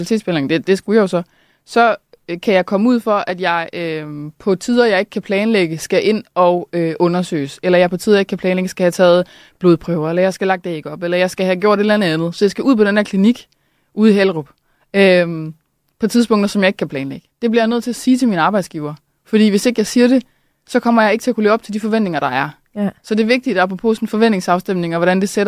fertilitetsbehandling, det, det skulle jeg jo så, så øh, kan jeg komme ud for, at jeg øh, på tider, jeg ikke kan planlægge, skal ind og øh, undersøges. Eller jeg på tider, jeg ikke kan planlægge, skal have taget blodprøver, eller jeg skal lagt det op, eller jeg skal have gjort et eller andet andet. Så jeg skal ud på den her klinik ude i Hellerup. Øh, på tidspunkter, som jeg ikke kan planlægge. Det bliver jeg nødt til at sige til min arbejdsgiver. Fordi hvis ikke jeg siger det, så kommer jeg ikke til at kunne leve op til de forventninger, der er. Ja. Så det er vigtigt, apropos en forventningsafstemning, og hvordan det sætter